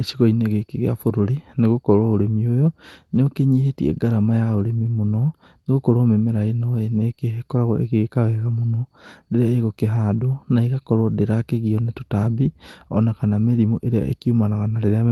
gĩcigo-inĩ gĩkĩ gĩa bũrũr,i nĩgũkorwo ũrĩmi ũyũ nĩ ũkĩnyihĩtie garama ya ũrĩmi mũno, nĩgũkorwo mĩmera ino nĩ gĩkoragwo igĩka wega mũno, rĩrĩa ĩgũkĩhandwo na ĩgakorwo ndĩrakĩgio na tũtambi ona kana mĩrimũ ĩrĩa igĩkiumanaga na rĩrĩa